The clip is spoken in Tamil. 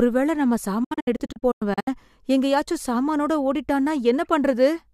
ஒருவேளை நம்ம சாமான எடுத்துட்டுப் போனவன் எங்கேயாச்சு சாமானோட ஓடிட்டான்னா என்ன பண்றது?